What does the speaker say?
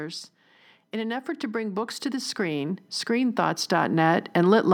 lovers. In an effort to bring books to the screen, ScreenThoughts.net and Lit